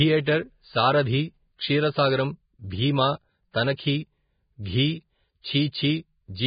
theatre సారధీ, క్షీర సాగరం, భీమా, తనిఖీ, ఘీ, ఛీ ఛీ,